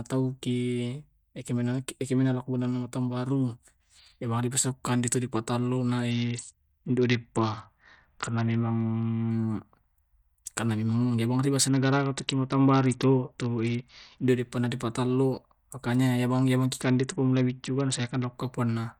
tau ki eke eke mana ko ku malao matahung baru. Iyaabahang tu biasa ku kandei tu di patalluna si eh dua deppa, karena memang karena memang iyabangi biasa na garaga tu ko mettahung barui to, tu den na padipattalloi de deppana di patallo. Makanya iya bang iyabang tu kandei tu pammula biccuka, nasayalokko puanna